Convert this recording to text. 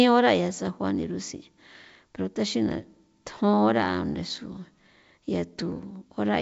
hora yaa sejua rusi ni pero the xina thjon hora nisun yatu hora